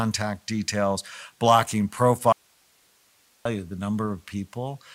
contact details, blocking profiles. you the number of people